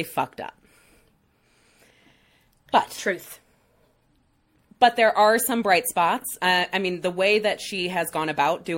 fucked up. But truth but there are some bright spots. Uh, I mean, the way that she has gone about doing